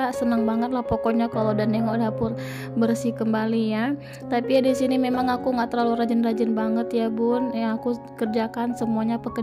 seneng banget lah pokoknya kalau udah nengok dapur bersih kembali ya tapi ya di sini memang aku nggak terlalu rajin-rajin banget ya bun ya aku kerjakan semuanya pekerjaan